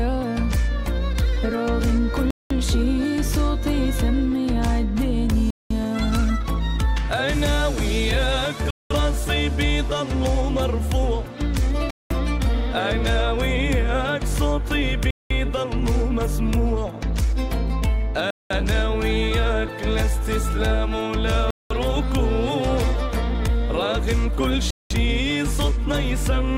رغم كل شي صوتي سمي عالدنيا أنا وياك راسي بيضل مرفوع أنا وياك صوتي بيضل مسموع انا وياك لا استسلام ولا ركوع رغم كل شي صوتنا يسمع